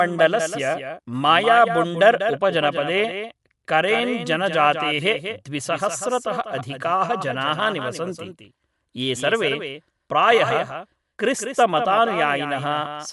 मायाबुण्डर् उपजनपदे करेन्जनजातेः द्विसहस्रतः अधिकाः जनाः निवसन्ति, ये सर्वे प्रायः क्रिस्तमतानुयायिनः